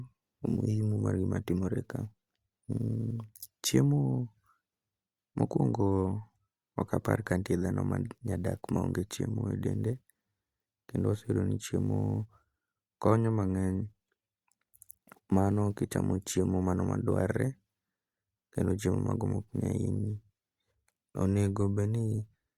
omuimu mar gima timore ka. Chiemo mokwongo okapar ka nitie dhano ma nya dak maonge chiemo e dende. kendo wase yudo ni chiemo konyo mang'eny, mano kichamo chiemo mano ma dwarre kendo chiemo mago mok nya hinyi. Onego bedni